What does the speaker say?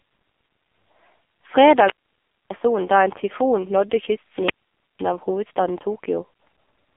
Fredag person da en tyfon nådde kysten av hovedstaden Tokyo.